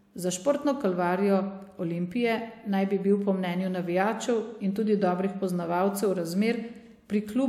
Za športno kalvarijo Olimpije naj bi bil po mnenju navijačev in tudi dobrih poznavalcev razmer pri klubu